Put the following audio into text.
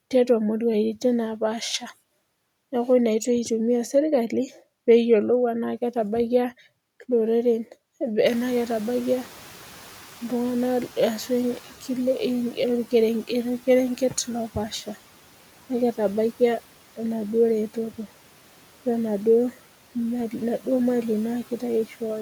tiatua murai naapasha .neeku ianoitoi naa eitumiyia sirkali pee eyiolou tenaa ketabaikia iloreren ashua orkerenket loopaasha ,tenaa ketabaikia enaduo reteto ashua naduo mali nagirae aishooyo.